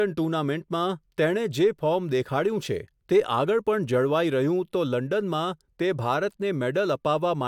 ટૂર્નામેન્ટમાં, તેણે જે ફોર્મ દેખાડયું છે, તે આગળ પણ જળવાઈ રહ્યું તો લંડનમાં તે ભારતને મેડલ અપાવવા